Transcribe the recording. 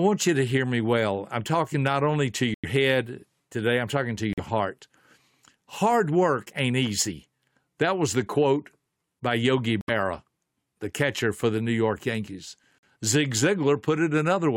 want you to hear me well. I'm talking not only to your head today, I'm talking to your heart. Hard work ain't easy. That was the quote by Yogi Berra, the catcher for the New York Yankees. Zig Ziglar put it another